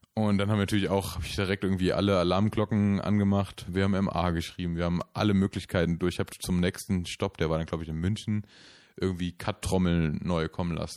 Und dann haben wir natürlich auch, habe ich direkt irgendwie alle Alarmglocken angemacht. Wir haben MA geschrieben, wir haben alle Möglichkeiten durch. Ich habe zum nächsten Stopp, der war dann, glaube ich, in München, irgendwie Cut-Trommeln neu kommen lassen,